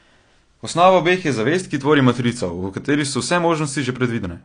Osnova obeh je zavest, ki tvori matrico, v kateri so vse možnosti že predvidene.